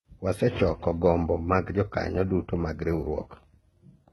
wasechoko gombo mag jokanyo duto mag riwruok